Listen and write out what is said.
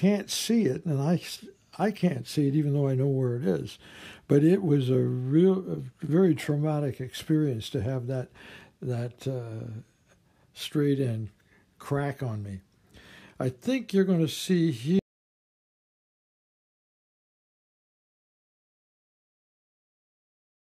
can't see it, and I, I can't see it even though I know where it is. But it was a real, a very traumatic experience to have that, that uh, straight end crack on me. I think you're going to see here